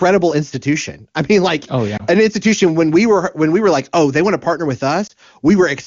credible institution. I mean, like, oh yeah, an institution. When we were when we were like, oh, they want to partner with us. We were